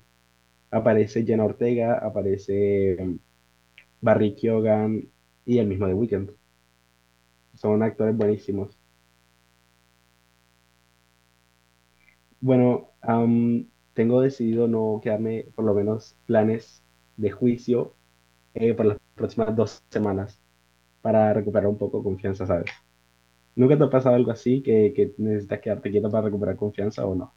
aparece Jenna Ortega, aparece em, Barry Keoghan y el mismo The Weeknd. Son actores buenísimos. Bueno, am, tengo decidido no quedarme, por lo menos, planes de juicio eh, por las próximas dos semanas para recuperar un poco confianza, ¿sabes? ¿Nunca te ha pasado algo así que, que necesitas quedarte quieto para recuperar confianza o no?